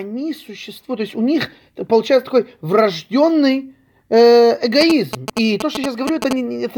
они существуют, то есть у них получается такой врожденный э, эгоизм. И то, что я сейчас говорю, это не, это